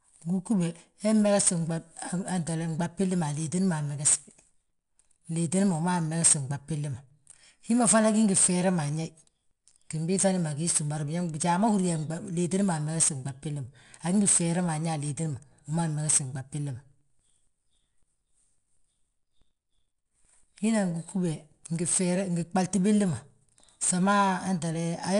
Ngugube he mmegesi hentele nɓab billi ma a liitini ma wi ammegstiwi, liitini ma wi ma wi ammegti nɓab billi ma. Hi ma fana gí ngi bfeere ma nyayi, ginbiiŧa gilli ma gii súum, bari bijaa ma húri yaa liiti willi ma ammegesti nɓab billi ma. Agí ngi bfeere ma anyaa aliitini ma, wi ma ammegesti nɓab billi ma. Hina ngugubi he, ngi bfeere, ngi ɓalti billi ma, wee